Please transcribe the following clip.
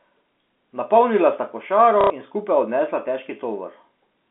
Napolnila sta košaro in skupaj odnesla težki tovor.